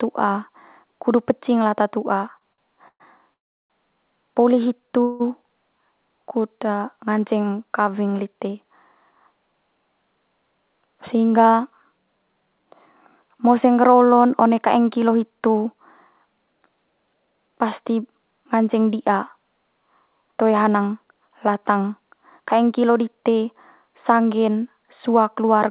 tu'a kudut pecing lata tu'a. Poli hitu kut nganceng kawing lite sehingga mose ngger olo'n one kaeng kilo hitu pasti nganceng di'a. Toe hanang latang kaeng kilo dite sangge'n sua keluarga.